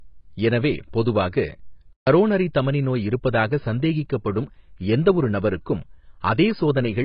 எனவே, பொதுவாக, கரோனரி தமனி நோய் இருப்பதாக சந்தேகிக்கப்படும் எந்தவொரு நபருக்கும் அதே சோதனைகள்